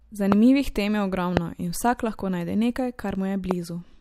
Zanimivih tem je ogromno in vsak lahko najde nekaj, kar mu je blizu.